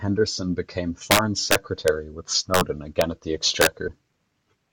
Henderson became Foreign Secretary, with Snowden again at the Exchequer.